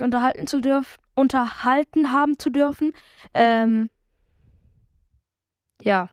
unterhalten zu dürfen, unterhalten haben zu dürfen. Ähm, ja,